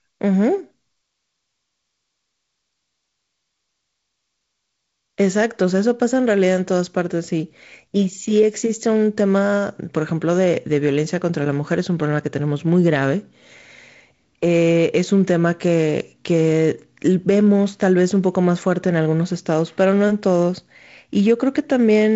ujú, exacto, o sea, eso pasa en realidad en todas partes, sí. Y sí existe un tema, por ejemplo, de, de violencia contra la mujer, es un problema que tenemos muy grave. eh, es un tema que, que vemos tal vez un poco más fuerte en algunos estados, pero no en todos. Y yo creo que también